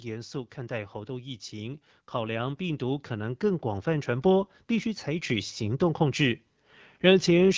严肃看待猴痘疫情，考量病毒可能更广泛传播，必须采取行动控制。日前，食